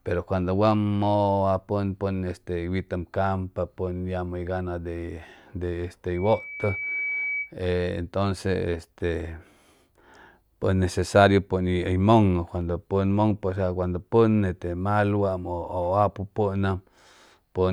pero cuando wam mʉwa pʉn pʉn este witʉm campa pʉn yamʉ hʉy gana de de este hʉy wʉtʉ entonce este pʉn necesariu pʉn hʉy mʉŋʉ cuando pʉn mʉŋpa cuando pʉn nete maluam ʉ apupʉnam pʉn